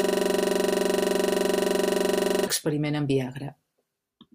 l'experiment amb Viagra.